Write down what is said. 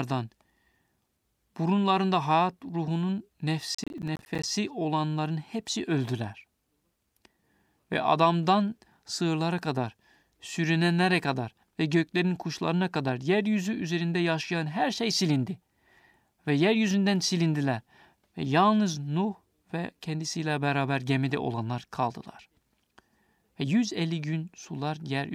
burunlarında hayat ruhunun nefsi, nefesi olanların hepsi öldüler. Ve adamdan sığırlara kadar, sürünenlere kadar ve göklerin kuşlarına kadar yeryüzü üzerinde yaşayan her şey silindi. Ve yeryüzünden silindiler. Ve yalnız Nuh ve kendisiyle beraber gemide olanlar kaldılar. Ve 150 gün sular yer